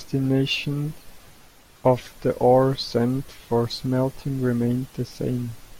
destination of the ore sent for smelting remained the same.